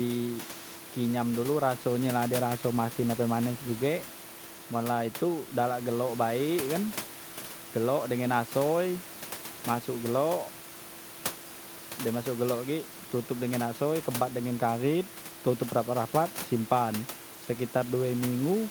di kinyam dulu rasonye la ade raso masin ape manis juge men la itu dak lak gelok bae kan gelok dengan asoy, masok gelok dem masok gelok gek tutup dengan asoy, kebat dengan karet totop rapat rapat simpan, sekitar due minggu,